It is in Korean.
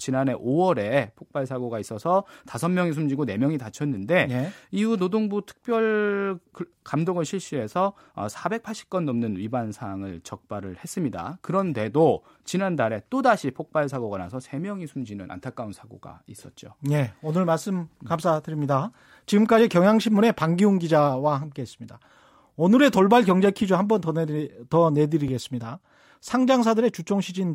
지난해 5월에 폭발 사고가 있어서 5명이 숨지고 4명이 다쳤는데 예. 이후 노동부 특별 감독을 실시해서 480건 어, 넘는 위반 사항을 적발을 했습니다. 그런데도 지난달에 또 다시 폭발 사고가 나서 3명이 숨지는 안타까운 사고가 있었죠. 있죠. 네, 오늘 말씀 감사드립니다. 지금까지 경향신문의 방기훈 기자와 함께했습니다. 오늘의 돌발 경제 퀴즈 한번더 내드리, 더 내드리겠습니다. 상장사들의 주총 시즌